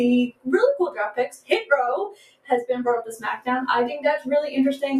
the really cool draft picks. Hit Row has been brought up to SmackDown. I think that's really interesting.